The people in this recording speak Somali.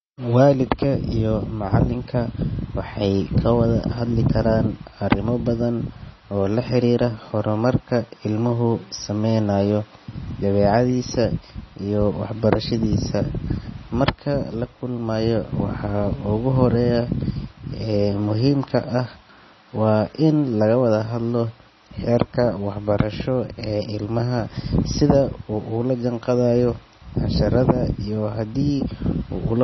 Waalidka iyo macallinku waxay ka wada hadli karaan arrimo badan oo la xiriira horumarka ilmuhu sameynayo, dabeecaddiisa, iyo waxbarashadiisa. Marka la kulmayo, waxa ugu horeeya ee muhiimka ah waa in laga wada hadlo heerka waxbarasho ee ilmaha, sida uu ula jaanqaadayo casharrada, iyo haddii uu la